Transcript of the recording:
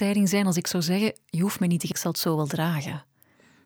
zijn als ik zou zeggen: Je hoeft me niet te ik zal het zo wel dragen.